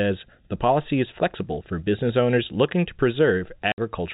says the policy is flexible for business owners looking to preserve agricultural